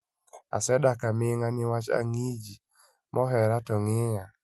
"Asedak aminga niwach angiji mohera to ngiya"